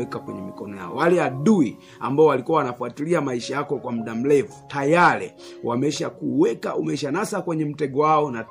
kwenye mikono yao. Wale adui ambao walikuwa wanafuatilia maisha yako kwa muda mrefu, tayari wamesha kuweka, umesha nasa kwenye mtego wao, na